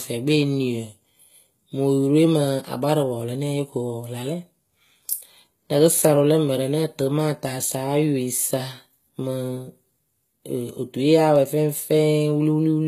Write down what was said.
fɛɛkpeeniǝ mɨ yurǝ we mɨ akparɨpɔɔlʊnɛŋye ko wǝǝ wɨ la lɛ rɨkɨsa rɨ wɨlǝ mǝrǝ nǝh tɨɨ mɨ ataasa ayoyǝ sa mɨ otuiye yáa wɛɛ fɛŋfɛŋ wiliwiliwiliye